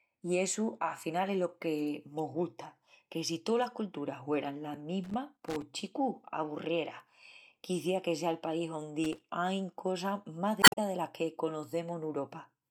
I essu afinal es lo que mos gusta, que si tolas colturas hueran la mesma pos chicu aburrieru. Quiciás que sea el país ondi ain cosas más destintas delas que conocemus en Uropa.